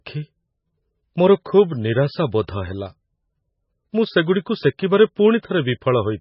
ଦେଖି ମୋର ଖୁବ୍ ନିରାଶାବୋଧ ହେଲା। ମୁଁ ସେଗୁଡ଼ିକୁ ସେକିବାରେ ପୁଣିଥରେ ବିଫଳ